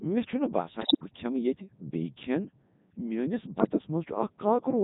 مےٚ چُھنہٕ باسان بہٕ كھیمہٕ ییتہِ بیٚیہِ كھیٚن، میٲنس بَتس منز چُھ اكھ کاکروچ۔۔